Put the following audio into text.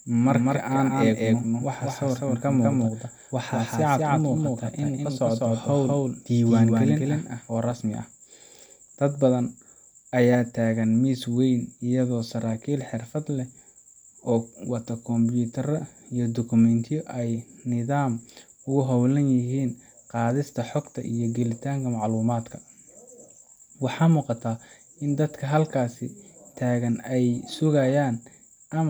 Marka aan eegno waxa sawirka ka muuqda, waxaa si cad u muuqata in uu socdo hawl diiwaangelin ah oo rasmi ah. Dad badan ayaa taagan miis weyn, iyadoo saraakiil xirfad leh oo wata kombiyuutarro iyo dukumiintiyo ay si nidaamsan ugu hawlan yihiin qaadista xogta ama gelinta macluumaad. Waxaa muuqata in dadka halkaasi taagan ay sugayaan ama